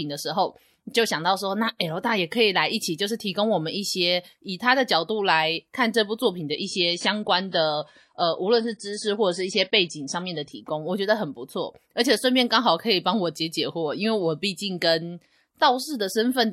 的时候，就想到说，那 L 大也可以来一起，就是提供我们一些以他的角度来看这部作品的一些相关的呃，无论是知识或者是一些背景上面的提供，我觉得很不错。而且顺便刚好可以帮我解解惑，因为我毕竟跟道士的身份